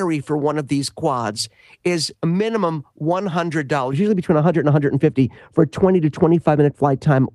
for one of these quads is a minimum one hundred dollars, usually between hundred and hundred and fifty for a twenty to twenty-five minute flight time LiPo yeah.